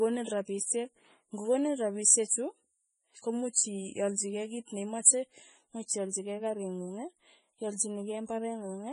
nekonin rapishek, ng'o konin rapishek chu, ko muuch ialchikei kit neimache, much ialchi kei kari ng'ung, ialchinikei imbaret ng'ung,